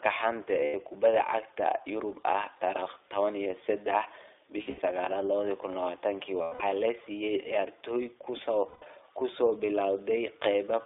xanta kubbada cagta Yurub Axad 13.09.2020 Waxaa la nasiyay ciyaartoydii ku soo bilawday qaybtii